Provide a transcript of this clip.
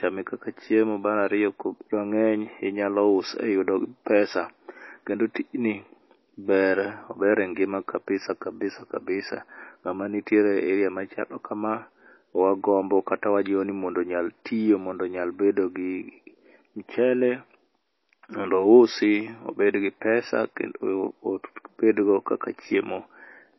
chame kaka chiemo, Mar ariyo inyalo use iyudo pesa. Kendo tijni ber. Ober e ngima kabisa, kabisa, kabisa. Ngáma nitiere e area machalo kama, wagombo kata wajiwo ni mondo onyal tiyo, mondo onyal bedo gi mchele mondo ousi, obed gi pesa kendo obed go kaka chiemo